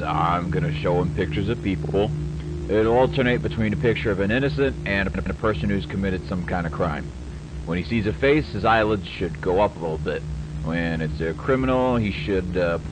I'm going to show them pictures of people. It'll alternate between a picture of an innocent and a person who's committed some kind of crime. When he sees a face, his eyelids should go up a little bit. When it's a criminal, he should uh,